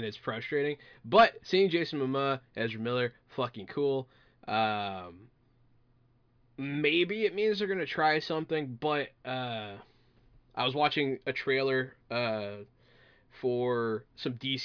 it's frustrating. But seeing Jason Momoa, Ezra Miller, fucking cool. Um, maybe it means they're gonna try something. But uh, I was watching a trailer uh, for some DC